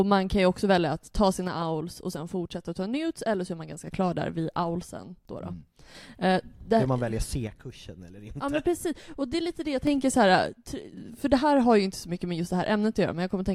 man kan ju också välja att ta sina owls och sen fortsätta att ta nudes, eller så är man ganska klar där vid owlsen. Då då. Mm. Uh, där... Hur man väljer C-kursen eller inte. Ja men precis, och det är lite det jag tänker så här. Eh, för det här har ju inte så mycket med just det här ämnet att göra, men jag kommer tänka